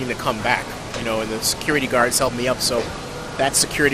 to come back. You know, and the security guards helped me up. So that security